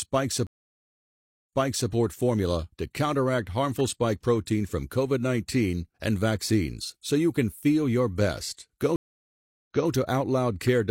spike support formula to counteract harmful spike protein from COVID 19 and vaccines so you can feel your best. Go to OutLoudCare.com